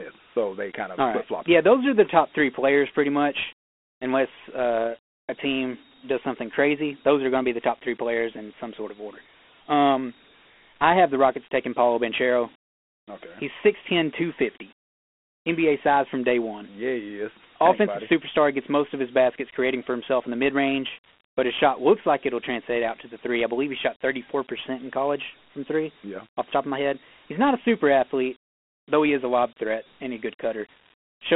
Smith, so they kind of right. flip flop. Yeah, those are the top three players pretty much, unless uh, a team does something crazy. Those are going to be the top three players in some sort of order. Um, I have the Rockets taking Paolo Banchero. Okay. He's 6'10, 250. NBA size from day one. Yeah, he is. Tank Offensive body. superstar gets most of his baskets creating for himself in the mid range, but his shot looks like it'll translate out to the three. I believe he shot 34% in college from three. Yeah. Off the top of my head. He's not a super athlete, though he is a lob threat and a good cutter, showed